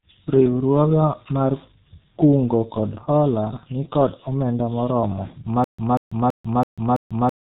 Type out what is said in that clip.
riwruogwa mar kungo kod hola nikod omenda moromo mar